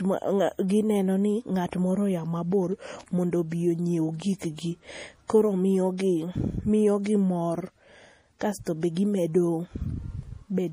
ma gineno ni ng'ato moro oya mabor mondo obi onyiew gik gi koro miyo gi miyo gi mor kasto be gimedo bet